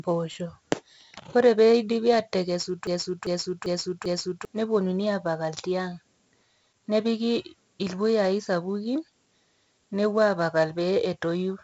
impoosho ore peidipi atekesetu neponunui apakal tiang nepiki ilpuyai sapukin nepuo apakal pee etoyu